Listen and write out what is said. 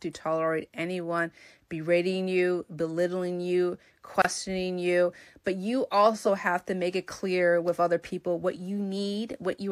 to tolerate anyone berating you, belittling you, questioning you, but you also have to make it clear with other people what you need, what you